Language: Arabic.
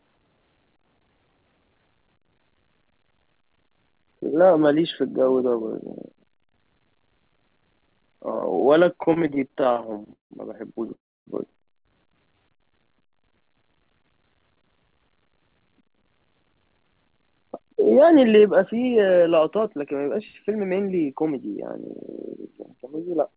لا ماليش في الجو ده برضه اه ولا الكوميدي بتاعهم ما بحبوش برضه يعني اللي يبقى فيه آه، لقطات لكن ما يبقاش فيلم مينلي كوميدي يعني كوميدي لا